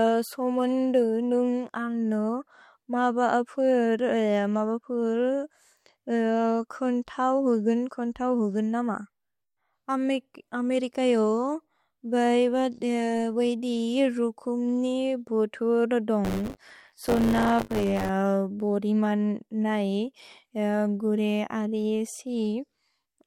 सोमोन्दु नुन् अनु मबपुर् कोन्तौ हुगुन् कोन्तौ हुगुन् नम। अमेरिकयो बएवद् वेदि रुकुम्नि बुतुर्रोदोन्ग् सोन पएअ बोदिमन् नै गुरे